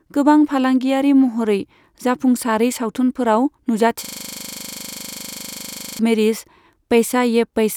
गोबां फालांगियारि महरै जाफुंसारै सावथुनफोराव नुजाथिदोंमोन, मेरिज, पैसा ये पैसा